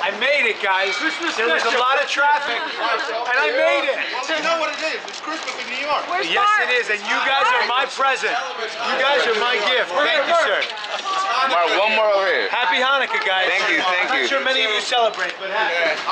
I made it, guys. Christmas there was a lot of traffic, and I made it. Well, you know what it is. It's Christmas in New York. Where's yes, Bart? it is, and you guys are my present. You guys are my gift. Thank you, sir. Right, one more over here. Happy Hanukkah, guys. Thank you, thank you. I'm not sure many of you celebrate, but happy.